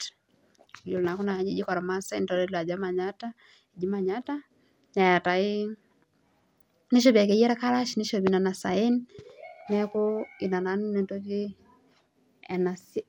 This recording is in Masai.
iyiolo naa kuna kajijik oolmaasai ajo keji manyata nishopi akeyie ilkarash nishopi isaen